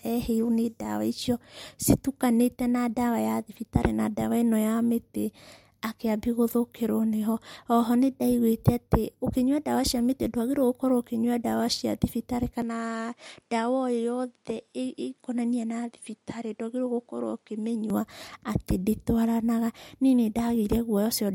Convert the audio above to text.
ehĩirwo nĩ ndawa icio, citukanĩte na ndawa ya thibitarĩ na ndawa ĩno ya mĩtĩ akĩambia gũthũkĩro nĩho. Oho nĩ ndaiguĩte atĩ, ũkĩnyua ndawa cia mĩtĩ ndwagĩrĩirwo gũkorwo ũkĩnyua ndawa cia thibitarĩ kana ndawa o yothe ĩkonainie na thibitarĩ ndwagĩrĩirwo gũkorwo ũkĩmĩnyua atĩ ndĩtwaranaga. Niĩ nĩ ndagĩire guoya ũcio